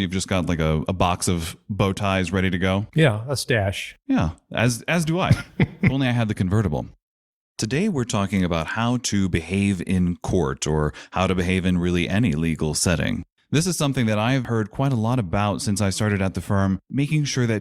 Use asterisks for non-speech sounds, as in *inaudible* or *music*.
you've just got like a, a box of bow ties ready to go. Yeah, a stash. Yeah, as as do I. *laughs* if only I had the convertible. Today, we're talking about how to behave in court or how to behave in really any legal setting. This is something that I have heard quite a lot about since I started at the firm, making sure that